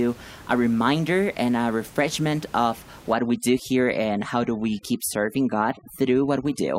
a reminder and a refreshment of what we do here and how do we keep serving God through what we do.